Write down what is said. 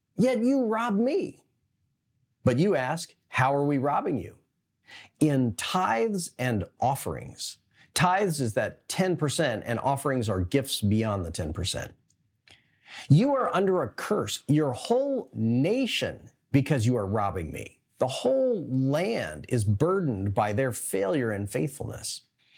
yet you rob me. But you ask, how are we robbing you? In tithes and offerings. Tithes is that 10%, and offerings are gifts beyond the 10%. You are under a curse, your whole nation, because you are robbing me. The whole land is burdened by their failure and faithfulness.